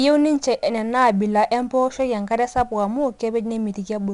Meyieu ninche Nena abila empooshoi enkare sapuk amuu kepej nemitiki ebulu.